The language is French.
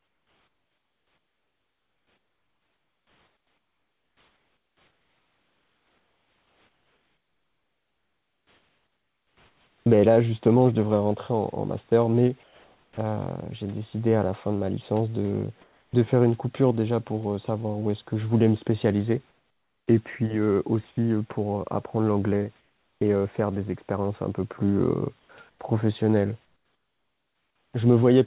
Mais là, justement, je devrais rentrer en, en master, mais euh, j'ai décidé à la fin de ma licence de, de faire une coupure déjà pour euh, savoir où est-ce que je voulais me spécialiser, et puis euh, aussi euh, pour euh, apprendre l'anglais et euh, faire des expériences un peu plus euh, professionnelles. Je me voyais